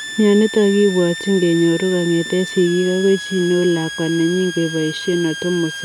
Mionitok kibwatchin kenyoru kongetee sigik agoi chi neu lakwa nenyii kebaisie atomosol